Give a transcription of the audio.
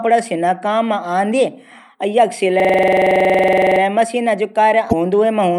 कपडा सिना काम मां आंदी यख सिलाई मसीन जू कार्य हूदू।